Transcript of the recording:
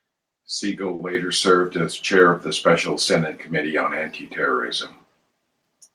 Segal later served as Chair of the Special Senate Committee on Anti-Terrorism.